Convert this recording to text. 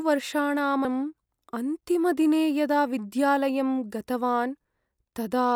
वर्षाणाम् अनन्तरम्, अन्तिमदिने यदा विद्यालयं गतवान् तदा